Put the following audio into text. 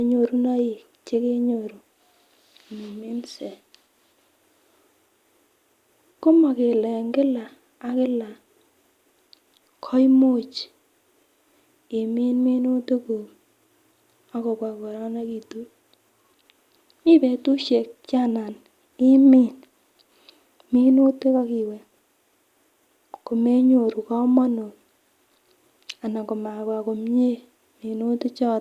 kanyorunoik chekenyoru iniminse, ko ingele en kila ak kila koimuch imin minutikuk ak kobwa kogororonegitun, mi betusiek che anan minutikuk ak iwe komenyoru komonut anan komabwa komyee minutichotet,